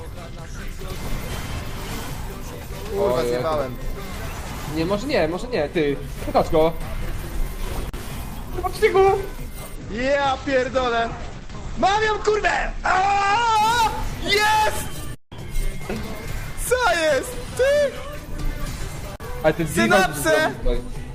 Kurwa, zjebałem. Nie, może nie, może nie, ty. Pokaż go. Zobaczcie go! Ja pierdolę! Mam ją, kurwę! Jest! Co jest? Ty! Ale ty Synapsy!